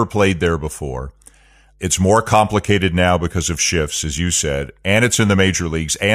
played there before. It's more complicated now because of shifts, as you said, and it's in the major leagues, and